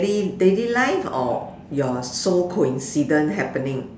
daily daily life or your so coincident happening